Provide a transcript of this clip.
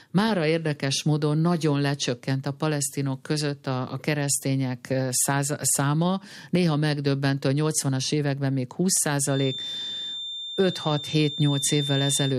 Mára érdekes módon nagyon lecsökkent a palesztinok között a, a keresztények száz, száma, néha megdöbbentő, a 80-as években még 20 százalék, 5-6-7-8 évvel ezelőtt